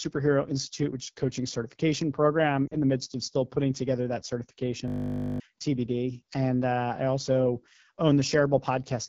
Superhero Institute, which is coaching certification program. In the midst of still putting together that certification, TBD. And uh, I also own the Shareable Podcast